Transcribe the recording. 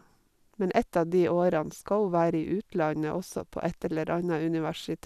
Men ett av de årene skal hun være i utlandet også, på et eller anna universitet.